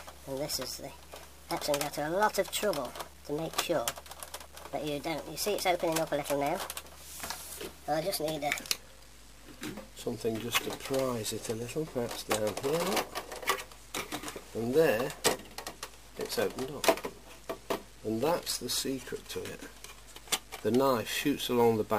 and this is the Epson go to a lot of trouble to make sure that you don't. You see it's opening up a little now. I just need a something just to prise it a little, perhaps down here. And there, it's opened up. And that's the secret to it. The knife shoots along the back